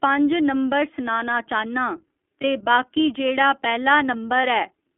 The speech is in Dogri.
पंज नंबर सनाना चाह्‌न्ना ते बाकी जेह्ड़ा पैह्‌ला नंबर